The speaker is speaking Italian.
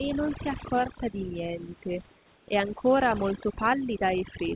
e non si accorta di niente. È ancora molto pallida e